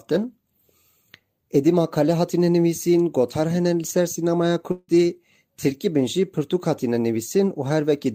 Êdî makale hatine nivîsîn, gotar hene li ser sinemaya Kurdî, tirkîbên jî pirtûk hatine nivîsîn û her vekî